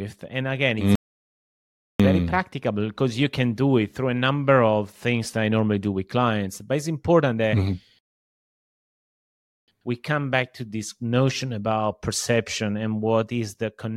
and again it's mm. very practicable because you can do it through a number of things that i normally do with clients but it's important that mm-hmm we come back to this notion about perception and what is the